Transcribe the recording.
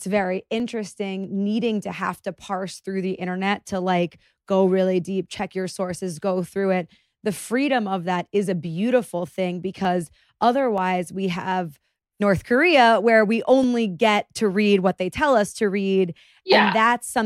very interesting needing to have to parse through the internet to like go really deep, check your sources, go through it. The freedom of that is a beautiful thing because otherwise we have North Korea where we only get to read what they tell us to read. Yeah. And that's